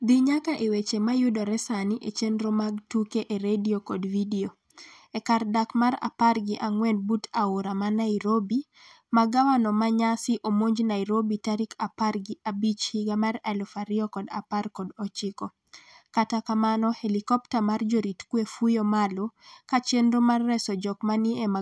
dhi nyaka e weche mayudore sani e chenro mag tuke e redio kod vidio. E kar dak mar apar gi ang'en but aora ma nairobi. Magawano ma nyasi omonj nairobi tarik apar gi abich higa 2019. kata kamano helikpta mar jorit kwe fuyo malo ka chenro mar reso jok ma ni e